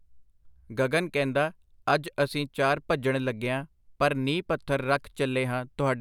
ਗਗਨ ਕਹਿੰਦਾ ਅੱਜ ਅਸੀਂ ਚਾਰ ਭੱਜਣ ਲੱਗੇਆਂ ਪਰ ਨੀਂਹ ਪੱਥਰ ਰੱਖ ਚੱਲੇ ਹਾਂ ਤੁਹਾਡੇ